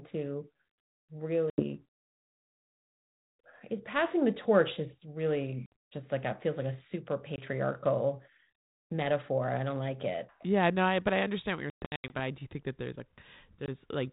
to really is passing the torch is really just like a feels like a super patriarchal metaphor. I don't like it. Yeah, no, I, but I understand what you're saying. But I do think that there's a, there's like